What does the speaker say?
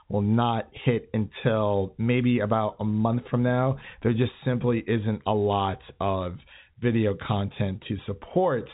will not hit until maybe about a month from now. There just simply isn't a lot of video content to support